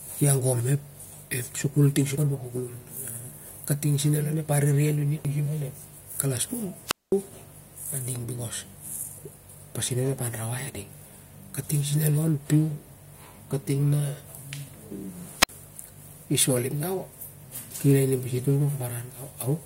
agon ma ep sikul ting sup lon ep papuk lun kating sen alo onep arere nuni ting sup lon ep kalasrim ading becos ep pasim onep anrawai ading kating seu do an piu kating na i sol lik gau ki lainim pas itol kok baran becos ep